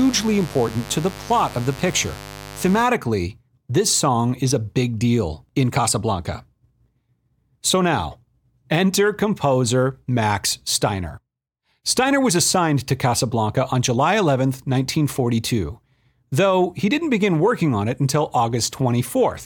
hugely important to the plot of the picture. Thematically, this song is a big deal in Casablanca. So now, enter composer Max Steiner. Steiner was assigned to Casablanca on July 11, 1942, though he didn't begin working on it until August 24th,